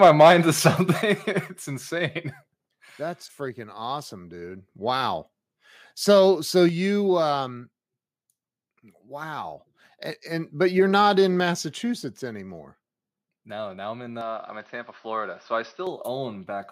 my mind to something, it's insane. That's freaking awesome, dude. Wow. So so you um wow. And, and but you're not in Massachusetts anymore. No, now I'm in uh, I'm in Tampa, Florida. So I still own back